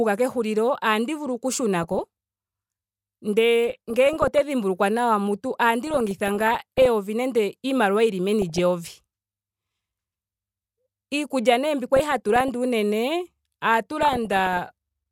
kehulilo ohandi vulu okushuna ko. ndele ngele ote dhimbulukwa nawa mutu ohandi longitha ngaa eyovi nenge iimaliwa yili meni lyeyovi. Iikulya nee mbi kwali hatu landa unene. ohatu landa